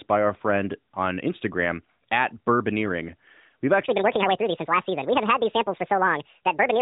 by our friend on Instagram at Bourboneering. We've actually been working our way through these since last season. We have had these samples for so long that Bourboneering